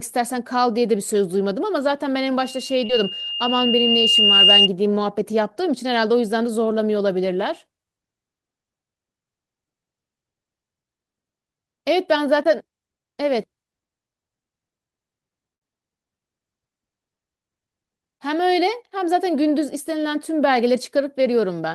istersen kal diye de bir söz duymadım ama zaten ben en başta şey diyordum aman benim ne işim var ben gideyim muhabbeti yaptığım için herhalde o yüzden de zorlamıyor olabilirler. Evet ben zaten evet hem öyle hem zaten gündüz istenilen tüm belgeleri çıkarıp veriyorum ben.